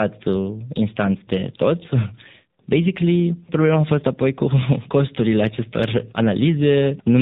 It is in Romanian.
uh, instant de tot. Basically, problema a fost apoi cu costurile acestor analize. Nu